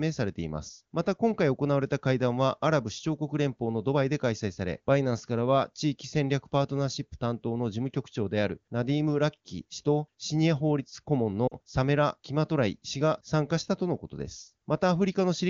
明されています。また、今回行われた会談はアラブ首長国連邦のドバイで開催され、バイナンスからは地域戦略パートナーシップ担当の事務局長であるナディーム・ラッキー氏とシニア法律顧問のサメラ・キマトライ氏が参加したとのことです。またアフリカのシリ